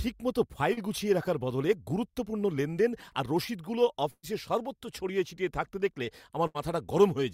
ঠিকমতো ফাইলে গুছিয়ে রাখার বদলে গুরুত্বপূর্ণ লেনদেন আর রসিদগুলো অফিসের সর্বত্র ছড়িয়ে ছিটিয়ে থাকতে দেখলে আমার মাথাটা গরম হয়ে